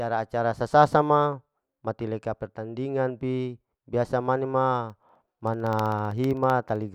acara-acara sasa sa ma mati leka pertandingan pi biasa mane ma mana hima